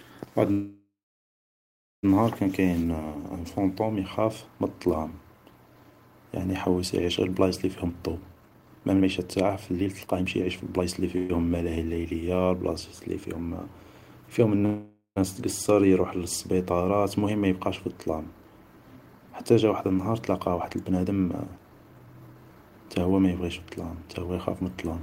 واحد النهار كان كاين ان فونطوم يخاف من الظلام ، يعني يحوس يعيش غي فالبلايص اللي فيهم الضوء ، مام المعيشة التاعه في الليل تلقاه يروح غي البلايص اللي فيهم الملاهي الليلية ، و البلايص اللي فيهم ، فيهم الناس تقصر ، يروح لسبيطارات ، المهم ما يبقاش في الظلام ، حتى جا واحد النهار تلاقا واحد البنادم تاهو ما ببغيش الضلام ، تا هو يخاف من الظلام